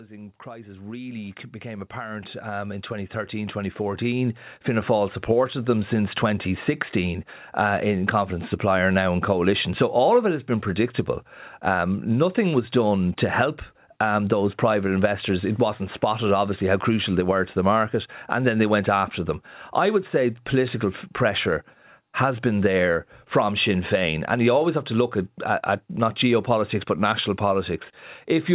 housing crisis really became apparent um, in 2013, 2014. Fianna Fáil supported them since 2016 uh, in confidence supplier, now in coalition. So all of it has been predictable. Um, nothing was done to help. Um, those private investors, it wasn't spotted, obviously, how crucial they were to the market, and then they went after them. I would say political f- pressure has been there from Sinn Féin. And you always have to look at, at, at not geopolitics, but national politics. If